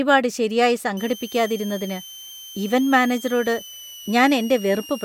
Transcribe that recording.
പരിപാടി ശരിയായി സംഘടിപ്പിക്കാതിരുന്നതിന് ഇവന്‍റ് മാനേജറോട് ഞാൻ എന്‍റെ വെറുപ്പ്